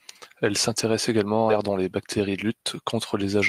Elle s'intéresse également manière dont les bactéries luttent contre les agents